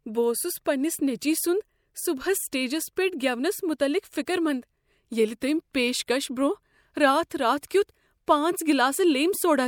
بہٕ اوسس پننِس نیٚچوۍ سنٛد صبحس سٹیجس پٮ۪ٹھ گیونس متعلق فکرمند ییٚلہ تمہِ پیشكش برونہہ راتھ راتھ كِیوٗتھ پانژھ گلاسہٕ لیمہِ سوڈا